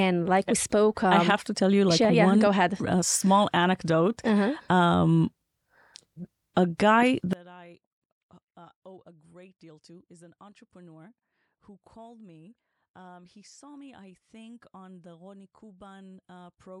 And like we spoke, um, I have to tell you, like yeah, one go ahead. A small anecdote. Uh-huh. Um, a guy that I uh, uh, owe a great deal to is an entrepreneur who called me. Um, he saw me, I think, on the Roni Kuban uh,